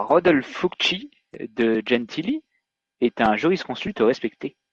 Rodolfucci de Gentili est un jurisconsulte respecté.